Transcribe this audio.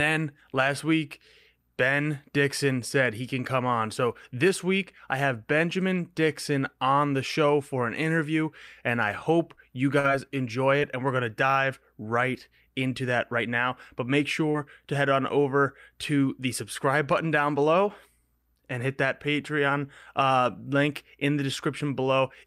then last week, Ben Dixon said he can come on. So this week, I have Benjamin Dixon on the show for an interview, and I hope you guys enjoy it. And we're going to dive right into that right now. But make sure to head on over to the subscribe button down below and hit that Patreon uh, link in the description below